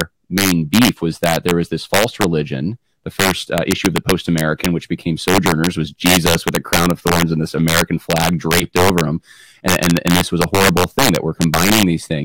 main beef was that there was this false religion. The first uh, issue of the Post American, which became Sojourners, was Jesus with a crown of thorns and this American flag draped over him. And, and, and this was a horrible thing that we're combining these things.